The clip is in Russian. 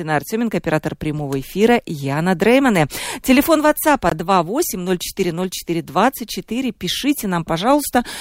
Артеменко, оператор прямого эфира Яна Дреймане. Телефон WhatsApp 28040424. А Пишите нам, пожалуйста,